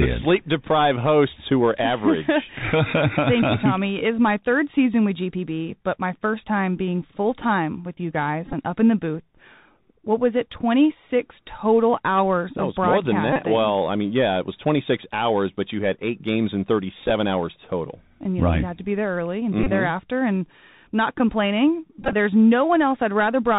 sleep deprived hosts who were average. Thank you, Tommy. Is my third season with GPB, but my first time being full time with you guys and up in the booth. What was it? Twenty six total hours That of broadcasting. More than that. Well, I mean, yeah, it was twenty six hours, but you had eight games and thirty seven hours total. And you, know, right. you had to be there early and be mm-hmm. there after and not complaining, but there's no one else I'd rather